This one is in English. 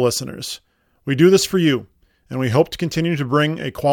listeners. We do this for you, and we hope to continue to bring a quality